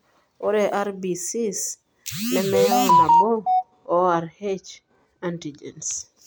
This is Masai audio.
ore RBCs nemeyau nabo oo Rh antigens.